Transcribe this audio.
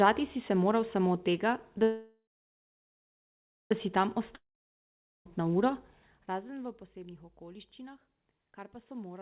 Držati si se moral samo tega, da si tam ostal minut na uro, razen v posebnih okoliščinah, kar pa so